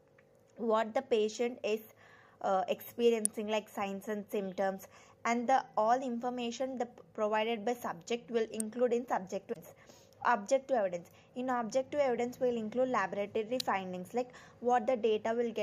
what the patient is uh, experiencing like signs and symptoms and the all information the provided by subject will include in subjective evidence objective evidence in objective evidence will include laboratory findings like what the data will